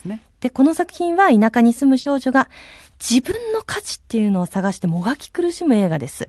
ねでこの作品は田舎に住む少女が自分の価値っていうのを探してもがき苦しむ映画ですテ